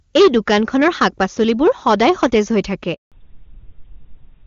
এই দোকানখনৰ শাক পাচলিবোৰ সদায় সতেজ হৈ থাকে!